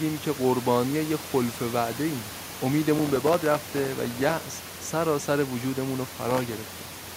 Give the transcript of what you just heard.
که قربانی یه خلف وعده ایم امیدمون به باد رفته و یأس سراسر وجودمون رو فرا گرفته